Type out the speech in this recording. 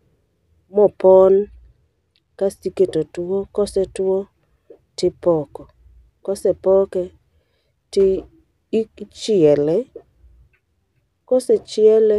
mopon kastiketo two. Kosetwo, tipoko, kosepoke, tichiele. Kosechiele,